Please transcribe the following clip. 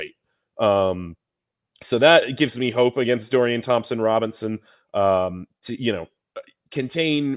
late. Um, so that gives me hope against Dorian Thompson Robinson. Um, to you know contain